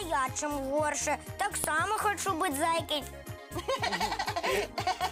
я чем чым Так таксама хочу быть зайкой.